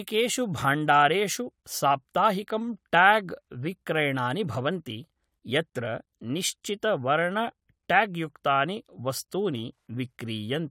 अनेकेषु भाण्डारेषु साप्ताहिकं टाग् विक्रयणानि भवन्ति, यत्र निश्चितवर्ण ट्याग्युक्तानि वस्तूनि विक्रीयन्ते।